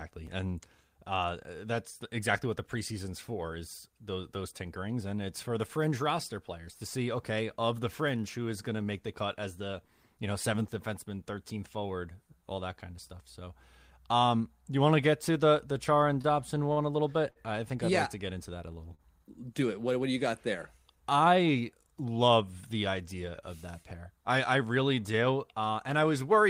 exactly, and uh, that's exactly what the preseason's for is those, those tinkerings and it's for the fringe roster players to see okay of the fringe who is going to make the cut as the you know seventh defenseman 13th forward all that kind of stuff so um, you want to get to the the chara and dobson one a little bit i think i'd yeah. like to get into that a little do it what, what do you got there i love the idea of that pair i i really do uh, and i was worried